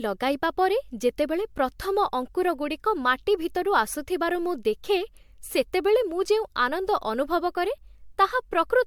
ଲଗାଇବା ପରେ ଯେତେବେଳେ ପ୍ରଥମ ଅଙ୍କୁରଗୁଡ଼ିକ ମାଟି ଭିତରୁ ଆସୁଥିବାର ମୁଁ ଦେଖେ, ସେତେବେଳେ ମୁଁ ଯେଉଁ ଆନନ୍ଦ ଅନୁଭବ କରେ, ତାହା ପ୍ରକୃତରେ